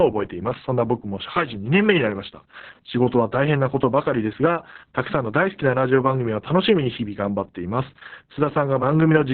を覚えています。そんな僕も社会人2年目になりました。仕事は大変なことばかりですが、たくさんの大好きなラジオ番組を楽しみに日々頑張っています。須田さんが番組のジ